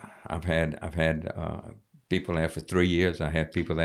I've had I've had uh, people there for three years. I had people there